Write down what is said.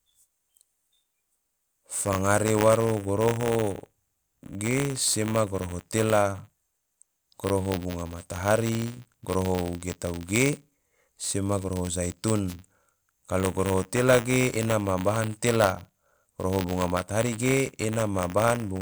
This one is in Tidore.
Fangare waro goroho ge sema goroho tela, goroho bunga matahari, goroho uge tauge, sema goroho jaitun, kalo goroho tela ge ena ma bahan tela, goroho bunga matahari ge ena ma bahan